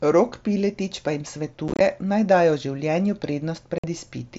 Rok Piletič pa jim svetuje, naj dajo življenju prednost pred izpiti.